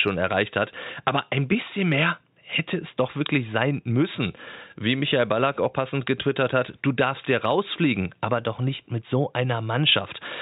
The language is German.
schon erreicht hat. Aber ein bisschen mehr hätte es doch wirklich sein müssen. Wie Michael Ballack auch passend getwittert hat, du darfst dir rausfliegen, aber doch nicht mit so einer Mannschaft.